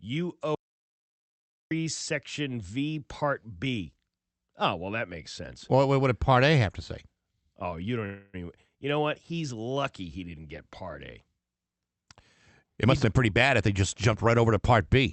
UOF 3, Section V, Part B. Oh, well, that makes sense. Well, what did Part A have to say? Oh, you don't even you know what? He's lucky he didn't get part A. It must have been pretty bad if they just jumped right over to Part B.